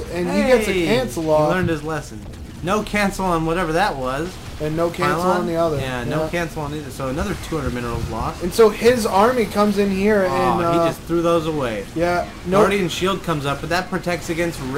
And hey, he gets a cancel off. He learned his lesson. No cancel on whatever that was. And no cancel Pylon? on the other. Yeah, no cancel on either. So another 200 minerals lost. And so his army comes in here oh, and... Uh, he just threw those away. Yeah. No Guardian Shield comes up, but that protects against